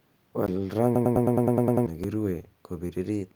wal rangiat negirue kobiririt